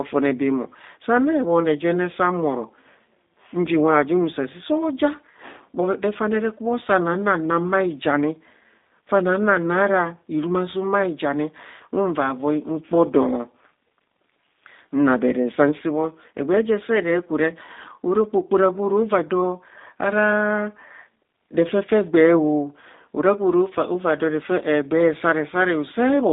fofone bạạm o saa na ebhone jenne sam bhoro nvaa inwe ajum saasaa, so ja refane rekubho sa na na nang bhaijani faa na na nang ara hurumasuum bhaijani nvavoi mkpo don o, namere saa saa bho egbee se re kure ara okpokpora gwo ro vaa doo ara refefe egbee o, ara gwo ro vaa doo egbed esare sare o see